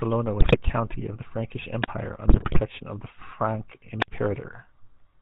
Barcelona was a County of the Frankish Empire, under protection of the Franc Imperator.